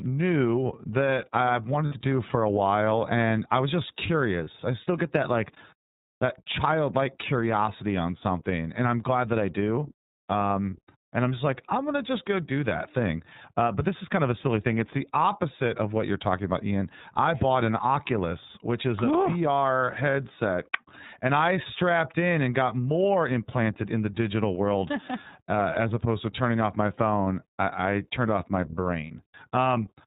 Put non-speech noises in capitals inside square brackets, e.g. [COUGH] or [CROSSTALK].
new that I've wanted to do for a while, and I was just curious. I still get that like that childlike curiosity on something, and I'm glad that I do. Um, and I'm just like, I'm going to just go do that thing. Uh, but this is kind of a silly thing. It's the opposite of what you're talking about, Ian. I bought an Oculus, which is a [GASPS] VR headset, and I strapped in and got more implanted in the digital world [LAUGHS] uh, as opposed to turning off my phone. I, I turned off my brain. Um,